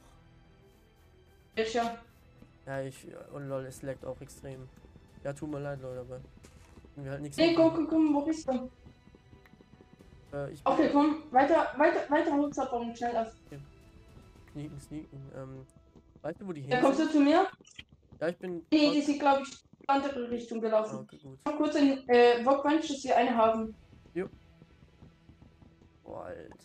Welcher? Ja, ich. Oh lol, es laggt auch extrem. Ja, tut mir leid, Leute, aber. Wir halt nichts. Nee, guck, guck, guck, wo bist du? Äh, ich okay, komm, weiter, weiter, weiter hochzappern, schnell auf. Okay. Sneaken, sneaken. Ähm, weißt du, wo die hin? Ja, kommst du zu mir? Ja, ich bin. Nee, die sind, glaube ich, andere Richtung gelaufen. Okay, gut. Noch kurz in äh, Workbench, dass wir eine haben. Jo. Boah, Alter,